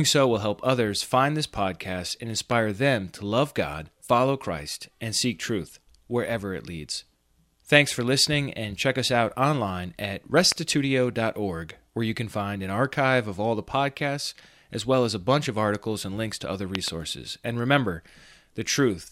so will help others find this podcast and inspire them to love God, follow Christ, and seek truth wherever it leads. Thanks for listening, and check us out online at restitutio.org, where you can find an archive of all the podcasts, as well as a bunch of articles and links to other resources. And remember, the truth